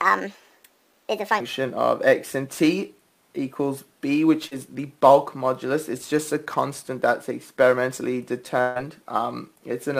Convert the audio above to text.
um, is a function of x and t equals b, which is the bulk modulus. It's just a constant that's experimentally determined. Um, it's an